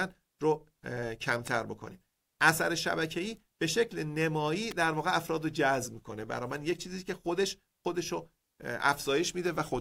رو کمتر بکنیم اثر شبکه‌ای به شکل نمایی در واقع افراد رو جذب میکنه برای من یک چیزی که خودش خودشو افزایش میده و